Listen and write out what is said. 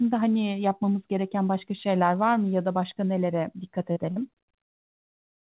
dışında hani yapmamız gereken başka şeyler var mı ya da başka nelere dikkat edelim?